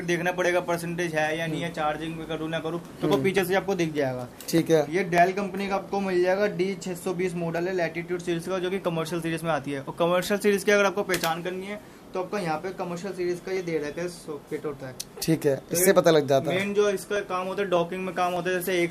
फिर देखना पड़ेगा परसेंटेज है या नहीं है चार्जिंग हम्म। में करूँ ना करूँ तो पीछे हम्म। से आपको दिख जाएगा ठीक है ये डेल कंपनी का आपको मिल जाएगा डी मॉडल है लेटीट्यूड सीरीज का जो की कमर्शियल सीरीज में आती है और कमर्शियल सीरीज की अगर आपको पहचान करनी है तो आपका यहाँ पे कमर्शियल सीरीज का ये दे रखा है सॉकेट होता है ठीक है तो इससे पता लग जाता है मेन जो इसका काम होता है डॉकिंग में काम होता है जैसे एक